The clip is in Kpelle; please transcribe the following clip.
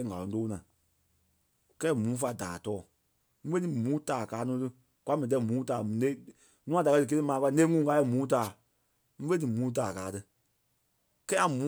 e ŋ̀áloŋ tóo naa. Kɛɛ mûu fá daa tɔɔ. Ḿve ní mûu taa kàa nɔ ti kwa mɛni díyɛ mûu taa ǹêi- nûa da kɛ̀ díkîa-ni maa kula ǹêi ŋuŋ káa yɛ mûu taa. Ḿve ní mûu taa kaa ti. Kɛɛ ŋa mûu